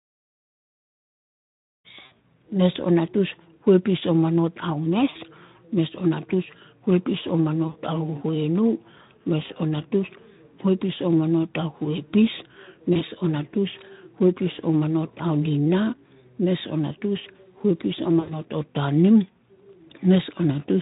natus hepis o manot, mes o natus huepis o manot ao mes, mes o natus huepis o manot ao huenu, mes o matus huepis o manot ao huepis, mes o natus huepis o manot ao nina, mes o natus huepis o manot ao tanim, mes o natus